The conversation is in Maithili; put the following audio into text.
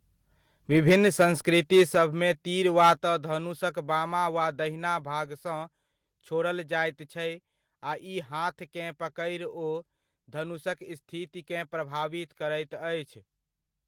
विभिन्न संस्कृति सभमे तीर वा तऽ धनुषक बामा वा दहिना भागसँ छोड़ल जाइत छै आ ई हाथकेँ पकड़ि ओ धनुषक स्थितिकेँ प्रभावित करैत अछि।